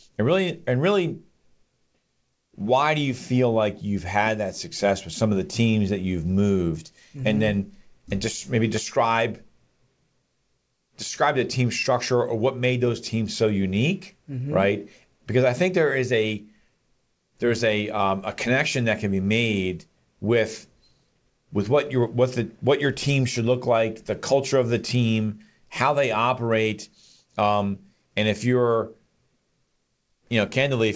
and really and really, why do you feel like you've had that success with some of the teams that you've moved, mm-hmm. and then and just maybe describe describe the team structure or what made those teams so unique, mm-hmm. right? Because I think there is a there's a um, a connection that can be made with with what your what the what your team should look like, the culture of the team, how they operate. Um, and if you're, you know, candidly, if